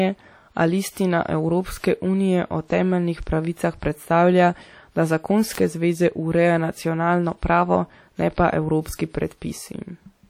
a listina Evropske unije o temeljnih pravicah predpostavlja, da zakonske zveze ureja nacionalno pravo, ne pa evropski predpisi.